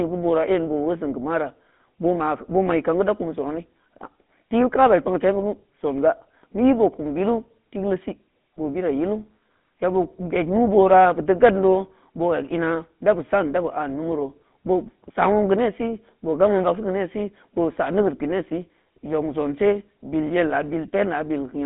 yilguu bora hen̄ boo wosēn ki wara boo ma’i kan guu da kum sonn̄i, tikul kubu plan- temu guu songa mu yi boo kum billu tikul see boo bira yillu ya boo yeg nu booru butu yadoō bu yeg nna da bu san da bu yan numu roō. Boo saā wong ki nese boo gan wong vagse ki nesi, boo saā noged ku nesi jong nonse bil yelya, bil penya bil ki